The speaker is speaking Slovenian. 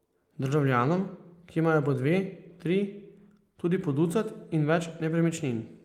Državljanom, ki imajo po dve, tri, tudi po ducat in več nepremičnin.